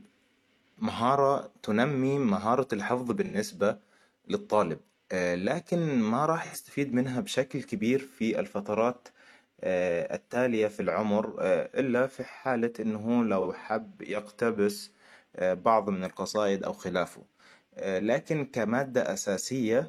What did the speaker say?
مهارة تنمي مهارة الحفظ بالنسبة للطالب. لكن ما راح يستفيد منها بشكل كبير في الفترات التالية في العمر إلا في حالة إنه هو لو حب يقتبس ببعض من القصايد أو خلافه لاكن كماده أساسيه